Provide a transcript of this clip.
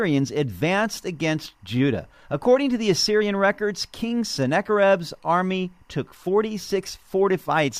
advanced against Judah. According to the Assyrian records, King Sennacherib's army took 46 fortified